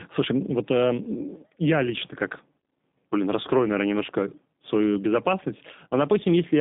Слушай, вот э, я лично как, блин, раскрою, наверное, немножко свою безопасность. Но, допустим, если